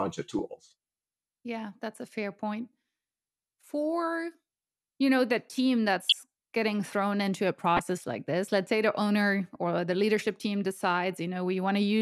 bunch of tools. Yeah, that's a fair point. For you know the team that's getting thrown into a process like this, let's say the owner or the leadership team decides, you know, we want to use